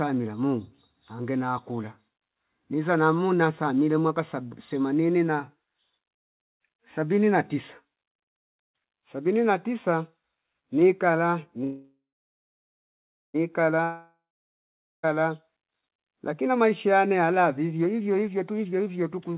nkusamila mu ange nakula niza namunasa nyile mwaka sabi semanini na sabini na tisa, sabini na tisa nikala- nikala- nikala lakini na maisha yane yala vivyo ivyo- ivyo- ivyo tu ivyo- ivyo tuku